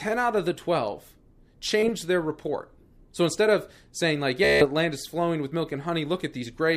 ten out of the twelve change their report so instead of saying, like, yeah, land is flowing with milk and honey, look at these grapes,